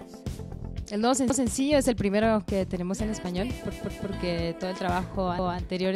el nuevo sencillo es el primero que tenemos en español porque todo el trabajo anterior ha